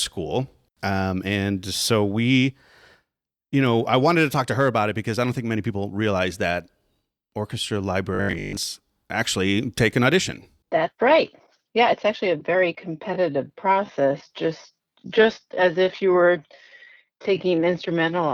School. Um, and so we, you know, I wanted to talk to her about it because I don't think many people realize that orchestra librarians actually take an audition. That's right. Yeah, it's actually a very competitive process, just just as if you were taking an instrumental